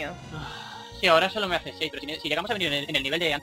Sí, ahora solo me hace 6, pero si, si, llegamos a venir en el, en el nivel de antes,